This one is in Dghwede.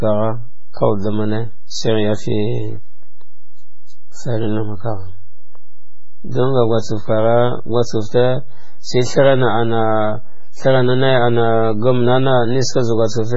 wude fate kagha palla ɗaman shir yafe, shir fanlah fata vagha ɗam nga guskefte kwara, guskefte, ana thama nay ana gannana az guskefte,